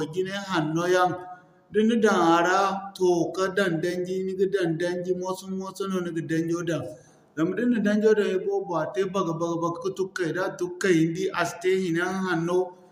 jinay hanno yaŋ. Din na daŋ a ra toh ka daŋ daŋji, ni ga daŋ daŋji moso-moso no ni ga daŋjo daŋ zama dinna daŋjo daŋ iboobo a te baka-baka ka tun kay, da tun kay a si te hinayaŋ hanno.